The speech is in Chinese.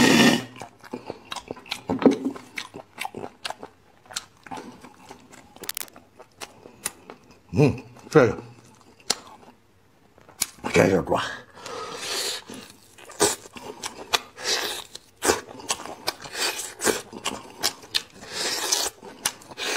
嗯，这个开始做。